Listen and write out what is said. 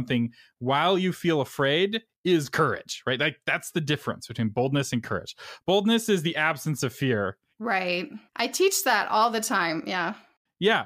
something while you feel afraid is courage, right? Like that's the difference between boldness and courage. Boldness is the absence of fear. Right. I teach that all the time. Yeah. Yeah.